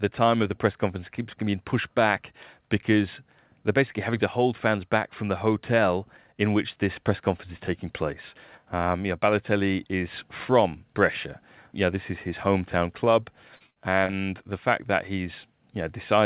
the time of the press conference keeps being pushed back because they're basically having to hold fans back from the hotel in which this press conference is taking place. Um, yeah, Balotelli is from Brescia. Yeah, this is his hometown club, and the fact that he's yeah, decided